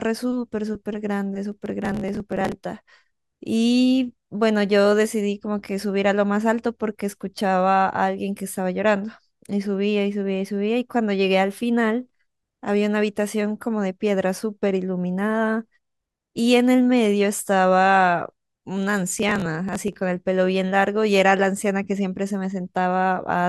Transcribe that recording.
súper, súper grande, súper grande, súper alta. Y bueno, yo decidí como que subir a lo más alto porque escuchaba a alguien que estaba llorando. Y subía y subía y subía. Y cuando llegué al final, había una habitación como de piedra súper iluminada. Y en el medio estaba una anciana, así con el pelo bien largo. Y era la anciana que siempre se me sentaba a